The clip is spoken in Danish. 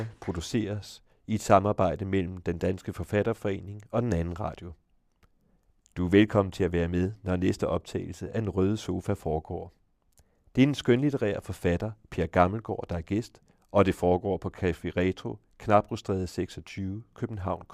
produceres i et samarbejde mellem den danske forfatterforening og den anden radio. Du er velkommen til at være med, når næste optagelse af Den Røde Sofa foregår. Det er en skønlitterær forfatter, Per Gammelgaard, der er gæst, og det foregår på Café Retro, Knabrostræde 26, København K,